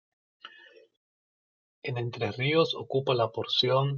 En Entre Ríos ocupa la porción